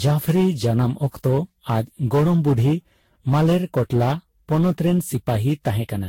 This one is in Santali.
ᱡᱟᱯᱷᱚᱨᱤ ᱡᱟᱱᱟᱢ ᱚᱠᱛᱚ ᱟᱡ ᱜᱚᱲᱚᱢ ᱵᱩᱰᱦᱤ ᱢᱟᱞᱮᱨᱠᱳᱴᱞᱟ ᱯᱚᱱᱚᱛ ᱨᱮᱱ ᱥᱤᱯᱟᱹᱦᱤ ᱛᱟᱦᱮᱸ ᱠᱟᱱᱟᱭ